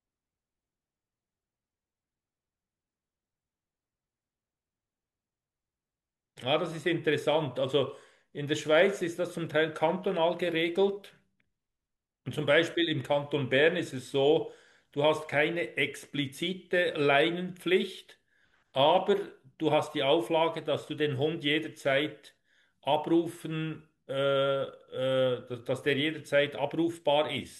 Ah, das ist interessant. Also in der Schweiz ist das zum Teil kantonal geregelt. Und zum Beispiel im Kanton Bern ist es so, du hast keine explizite Leinenpflicht, aber du hast die Auflage, dass du den Hund jederzeit abrufen, äh, äh, dass, dass der jederzeit abrufbar ist.